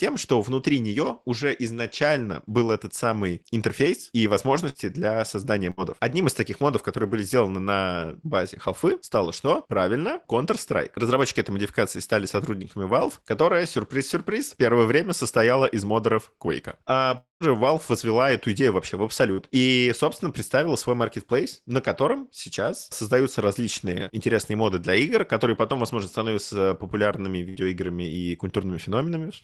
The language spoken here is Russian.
тем, что внутри нее уже изначально был этот самый интерфейс и возможности для создания модов. Одним из таких модов, которые были сделаны на базе халфы, стало что? Правильно, Counter-Strike. Разработчики этой модификации стали сотрудниками Valve, которая, сюрприз-сюрприз, первое время состояла из модеров Quake. А Valve Valve возвела эту идею вообще в абсолют и, собственно, представила свой marketplace, на котором сейчас создаются различные интересные моды для игр, которые потом, возможно, становятся популярными видеоиграми и культурными феноменами.